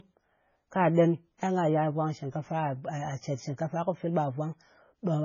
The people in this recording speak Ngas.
ka ɗen, ɗang ka ya vwang shɨngkafa, gha cèt shɨngkafa ko kɨ fil ɓa vwang, ɓe